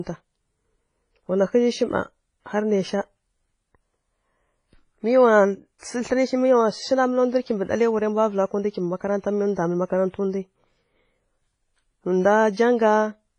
wa na ghǝzǝshǝ ma har nǝshǝ mǝ wa sǝ tlǝn shǝ kimbǝ daliwarǝ mbwa vǝla ndwa kimɓǝ makaranta nǝ ndwangǝ jaga